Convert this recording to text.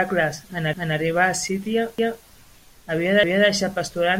Hèracles, en arribar a Escítia, havia deixat pasturant